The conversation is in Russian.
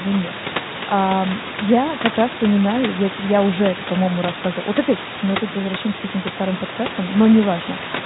нет. А, я как раз вспоминаю, я, я уже это, по-моему, рассказывала. Вот опять, кстати, мы опять возвращаемся к каким-то старым подкастам, но неважно.